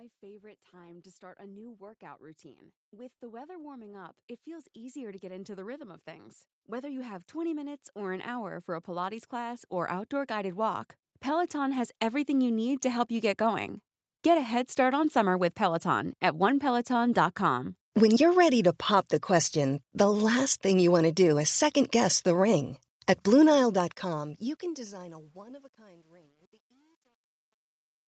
my favorite time to start a new workout routine. With the weather warming up, it feels easier to get into the rhythm of things. Whether you have 20 minutes or an hour for a Pilates class or outdoor guided walk, Peloton has everything you need to help you get going. Get a head start on summer with Peloton at onepeloton.com. When you're ready to pop the question, the last thing you want to do is second guess the ring. At Bluenile.com, you can design a one of a kind ring with the ease and convenience of shopping